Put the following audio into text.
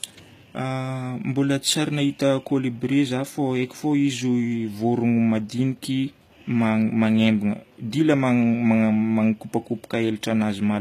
Mbola tsy ary nahita kôlibria za fô haiko fô vorogno madiniky magnembana, dila magnakopakopaka elatranazy